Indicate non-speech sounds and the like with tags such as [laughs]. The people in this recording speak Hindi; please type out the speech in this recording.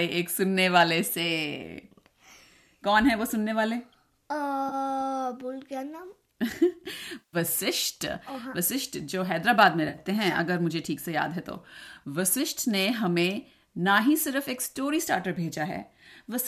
एक सुनने वाले से कौन है वो सुनने वाले बोल क्या नाम [laughs] वशिष्ठ हाँ। वशिष्ठ जो हैदराबाद में रहते हैं अच्छा। अगर मुझे ठीक से याद है तो वशिष्ठ ने हमें ना ही सिर्फ एक स्टोरी स्टार्टर भेजा है